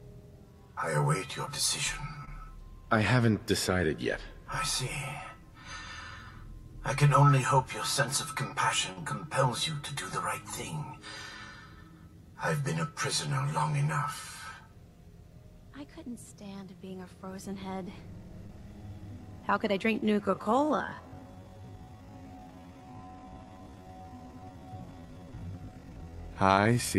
I await your decision. I haven't decided yet. I see. I can only hope your sense of compassion compels you to do the right thing. I've been a prisoner long enough. I couldn't stand being a frozen head. How could I drink Nuka-Cola? Hi, Sierra.